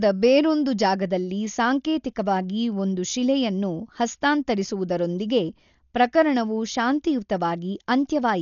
ಬೇರೊಂದು ಜಾಗದಲ್ಲಿ ಸಾಂಕೇತಿಕವಾಗಿ ಒಂದು ಶಿಲೆಯನ್ನು ಹಸ್ತಾಂತರಿಸುವುದರೊಂದಿಗೆ ಪ್ರಕರಣವು ಶಾಂತಿಯುತವಾಗಿ ಅಂತ್ಯವಾಯಿತು.